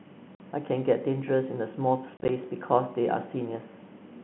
I can get dangerous in a small space because they are seniors